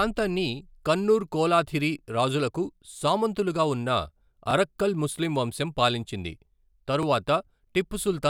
ప్రాంతాన్ని కన్నూర్ కోలాథిరి రాజులకు సామంతులుగా ఉన్న అరక్కల్ ముస్లిం వంశం పాలించింది, తరువాత టిప్పు సుల్తాన్